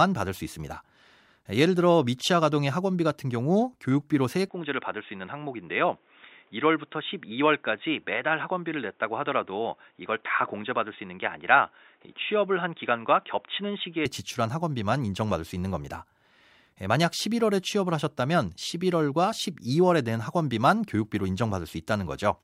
받을 수 있습니다. 예, 예를 들어 미취아 가동의 학원비 같은 경우 교육비로 세액공제를 받을 수 있는 항목인데요. 1월부터 12월까지 매달 학원비를 냈다고 하더라도 이걸 다 공제받을 수 있는 게 아니라 취업을 한 기간과 겹치는 시기에 지출한 학원비만 인정받을 수 있는 겁니다. 예, 만약 11월에 취업을 하셨다면 11월과 12월에 낸 학원비만 교육비로 인정받을 수 있다는 거죠.